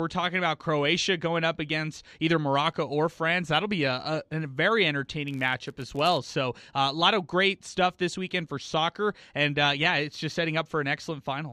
we're talking about Croatia going up against either Morocco or France, that'll be a, a, a very entertaining matchup as well. So uh, a lot of great stuff this weekend for soccer, and uh, yeah, it's just setting up for an excellent final.